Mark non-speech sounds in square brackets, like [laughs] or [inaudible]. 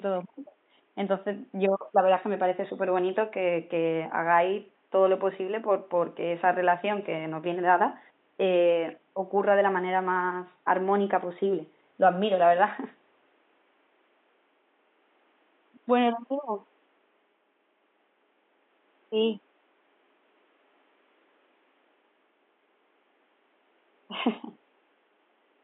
todos Entonces, yo la verdad es que me parece súper bonito que, que hagáis todo lo posible por, porque esa relación que nos viene dada eh, ocurra de la manera más armónica posible. Lo admiro, la verdad. [laughs] Bueno, lo Sí,